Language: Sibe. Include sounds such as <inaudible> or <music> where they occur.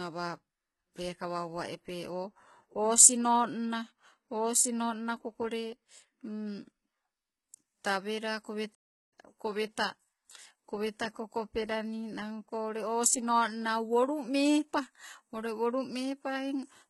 nawa, pekawa uwa epee, o osino o osinnona kokole <hesitation> tawe la koweta koweta. Koweta kokope ninang ule oh osinonna wolumepa oh ule wolumepa eng